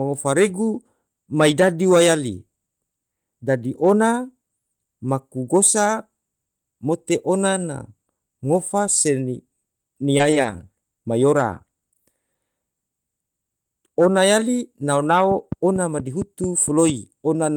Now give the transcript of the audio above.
mangofa regu mai dadi ua yali. dadi ona maku gosa mote ona na ngofa se ni yaya- mayora ona yali nao nao ona madihutu foloi- ona